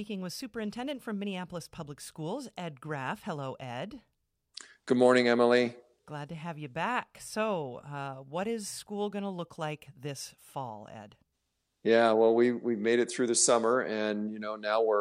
speaking with Superintendent from Minneapolis Public Schools, Ed Graff. Hello, Ed. Good morning, Emily. Glad to have you back. So, uh, what is school going to look like this fall, Ed? Yeah, well, we we've made it through the summer, and you know now we're